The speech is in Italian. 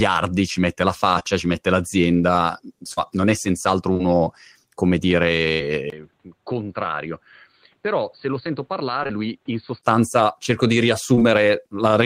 miliardi, ci mette la faccia, ci mette l'azienda, insomma, non è senz'altro uno, come dire, contrario. Però se lo sento parlare, lui in sostanza cerco di riassumere, la